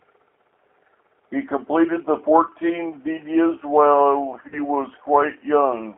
He completed the fourteen Vidyas while was quite young.